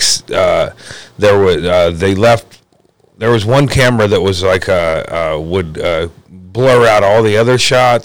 uh, there was uh, they left there was one camera that was like uh, would blur out all the other shots